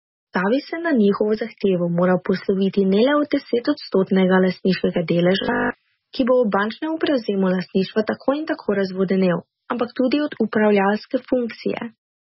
Ta bi se na njihovo zahtevo moral posloviti ne le od desetodstotnega lastniškega deleža, ki bo ob bančnem prevzemu lastništva tako in tako razvodenel, ampak tudi od upravljalske funkcije.